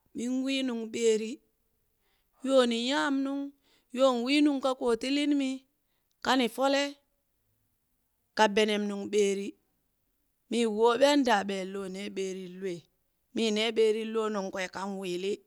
min wii nung ɓeeri yoo ni nyaam nung yoon wii nungkakoo ti linmi kani fole ka benem nung ɓeeri, mii woɓeen daa ɓeen loo nee ɓeerin lwee, mii nee ɓeerin loo nungkwee kan wiili